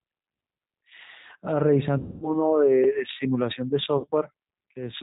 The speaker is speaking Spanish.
Ah, revisando uno de simulación de software, que es